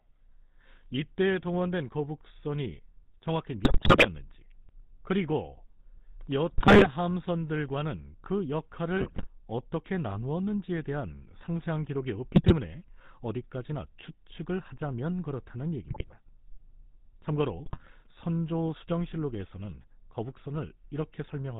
이때 동원된 거북선이 정확히 몇 척이었는지 그리고 여타의 함선들과는 그 역할을 어떻게 나누었는지에 대한 상세한 기록이 없기 때문에 어디까지나 추측을 하자면 그렇다는 얘기입니다. 참고로 선조 수정실록에서는 거북선을 이렇게 설명하고